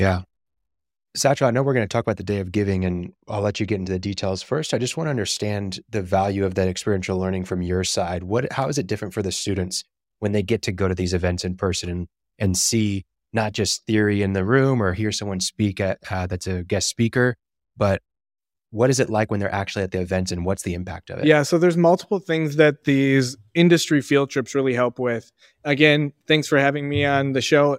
Yeah, Sachel, I know we're going to talk about the day of giving and I'll let you get into the details first. I just want to understand the value of that experiential learning from your side. What how is it different for the students when they get to go to these events in person and, and see not just theory in the room or hear someone speak at, uh, that's a guest speaker, but what is it like when they're actually at the events and what's the impact of it? Yeah, so there's multiple things that these industry field trips really help with. Again, thanks for having me mm-hmm. on the show.